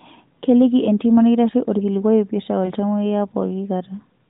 Keliki entiim olkitarri olkilikuai oipirta oltamoyiapooki kata.